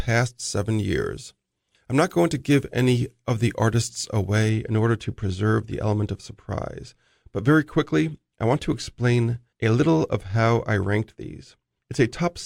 past seven years. I'm not going to give any of the artists away in order to preserve the element of surprise, but very quickly, I want to explain a little of how I ranked these. It's a top